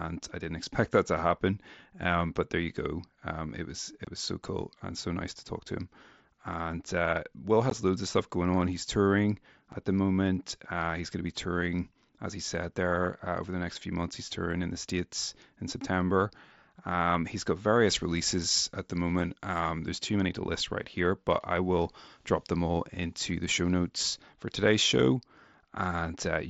and I didn't expect that to happen. Um, but there you go. Um, it was it was so cool and so nice to talk to him. And uh, Will has loads of stuff going on. He's touring at the moment. Uh, he's going to be touring, as he said there, uh, over the next few months. He's touring in the states in September. Um, he's got various releases at the moment. Um, there's too many to list right here, but I will drop them all into the show notes for today's show, and uh, you